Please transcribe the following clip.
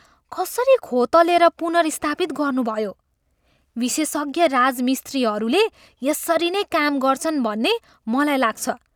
कसरी खोतलेर पुनर्स्थापित गर्नुभयो। विशेषज्ञ राजमिस्त्रीहरूले यसरी नै काम गर्छन् भन्ने मलाई लाग्छ।